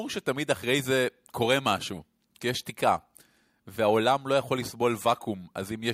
שתמיד אחרי זה קורה משהו, כי יש שתיקה, והעולם לא יכול לסבול ואקום, אז אם יש